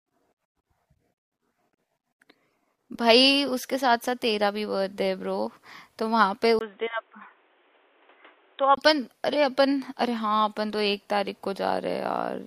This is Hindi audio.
भाई उसके साथ साथ तेरा भी बर्थडे है ब्रो तो वहाँ पे उस दिन अप, तो अपन अरे अपन अरे हाँ अपन तो एक तारीख को जा रहे हैं यार